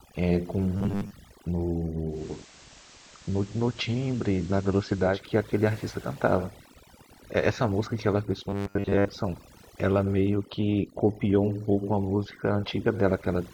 é, com no, no, no timbre, na velocidade que aquele artista cantava. É, Essa música que ela fez com o Michael Jackson, ela meio que copiou um pouco a música antiga dela, aquela do